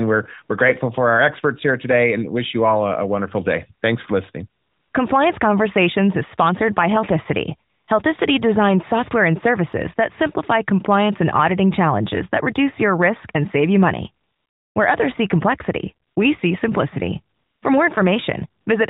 we're, we're grateful for our experts here today and wish you all a, a wonderful day. Thanks for listening. Compliance Conversations is sponsored by Healthicity Healthicity designs software and services that simplify compliance and auditing challenges that reduce your risk and save you money. Where others see complexity, we see simplicity. For more information, visit